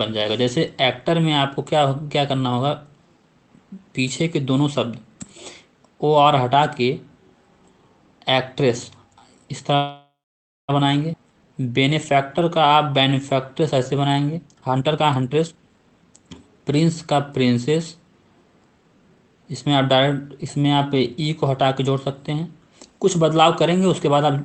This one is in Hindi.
बन जाएगा जैसे एक्टर में आपको क्या क्या करना होगा पीछे के दोनों शब्द ओ आर हटा के एक्ट्रेस इस तरह बनाएंगे बेनिफैक्टर का आप बेनिफैक्ट्रेस ऐसे बनाएंगे हंटर का हंट्रेस प्रिंस का प्रिंसेस इसमें आप डायरेक्ट इसमें आप ई को हटा के जोड़ सकते हैं कुछ बदलाव करेंगे उसके बाद आप